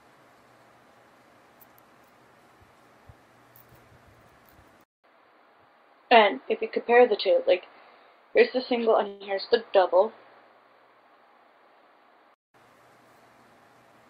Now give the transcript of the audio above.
And if you compare the two, like, here's the single and here's the double.